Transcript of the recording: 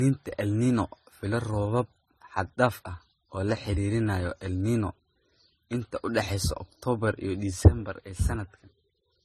Digniinta El Niño Filo roobab xad dhaaf ah oo lala xiriirinayo El Niño inta u dhaxaysa Oktoobar iyo Disembar ee sanadkan.